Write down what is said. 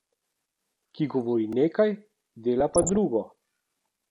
Ki govori nekaj, dela pa drugo.